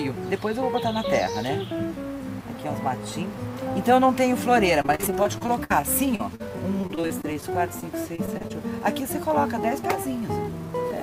Depois eu vou botar na terra, né? Aqui uns matinhos. Então eu não tenho floreira, mas você pode colocar assim, ó. Um, dois, três, quatro, cinco, seis, sete, oito. Aqui você coloca dez pezinhos. Né?